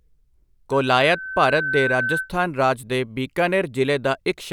ਕੋਲਾਯਤ ਭਾਰਤ ਦੇ ਰਾਜਸਥਾਨ ਰਾਜ ਦੇ ਬੀਕਾਨੇਰ ਜ਼ਿਲ੍ਹੇ ਦਾ ਇੱਕ